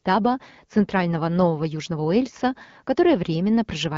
Даба, центрального Нового Южного Уэльса, которая временно проживает